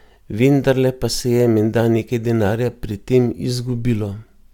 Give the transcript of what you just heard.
Vendarle pa se je menda nekaj denarja pri tem izgubilo.